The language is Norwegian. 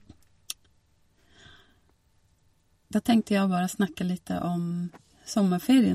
Da tenkte jeg å bare snakke litt om sommerferien